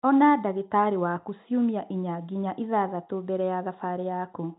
Ona ndagĩtarĩ waku ciumia inya nginya ithathatũ mbere ya thabarĩ yaku.